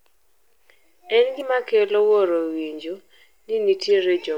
en gima kelo wuoro winjo ni nitie